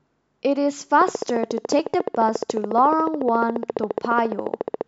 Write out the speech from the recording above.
it is faster to take the bus to Lorong One Toa Payoh